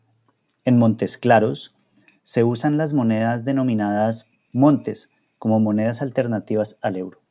En Montesclaros, se usan las monedas denominadas "montes" como monedas alternativas al euro.